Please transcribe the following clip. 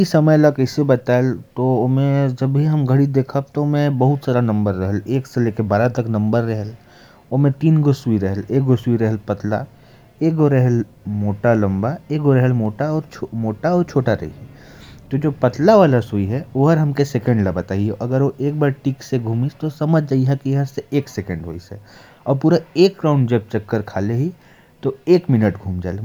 समय को कैसे बताती है? उसमें तीन सुइयाँ होती हैं: एक घंटे की, एक मिनट की, और एक सेकंड की। जब पतली सुई एक राउंड घुमती है, तो एक मिनट होता है। और जो मोटी सुई है, वह एक राउंड घुमने पर एक घंटा बताती है। सबसे छोटी और मोटी सुई जब एक साथ घुमती हैं, तो वह बारह घंटे